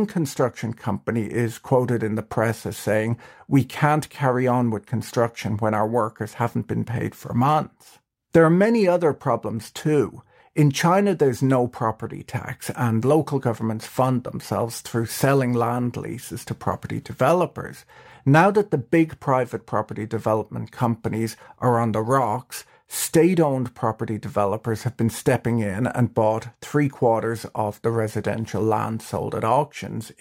construction company is quoted in the press as saying, We can't carry on with construction when our workers haven't been paid for months. There are many other problems too. In China, there's no property tax, and local governments fund themselves through selling land leases to property developers. Now that the big private property development companies are on the rocks, state owned property developers have been stepping in and bought three quarters of the residential land sold at auctions